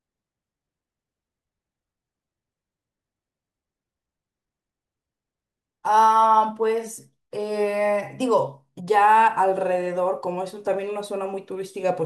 Ah, pues, eh, Digo, ya alrededor, como es un- también una zona muy turística, pues